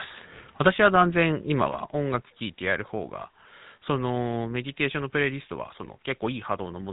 す。私は断然今は音楽聴いてやる方が、そのメディテーションのプレイリストはその結構いい波動のも